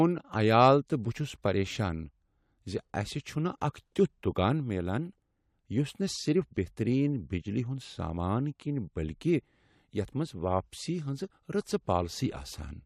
عیال تہٕ بہٕ چھس پریشان ز اسہ چھنہٕ اکھ تیُتھ دکان میلان یس نہ صرف بہترین بجلی ہند سامان کٕنہ بلکہ یتھ منز واپسی ہنزٕ رٕژٕ پالیسی آسن۔